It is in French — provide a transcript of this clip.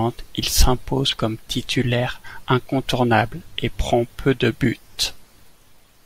il s’impose comme titulaire incontournable et prends peu de buts.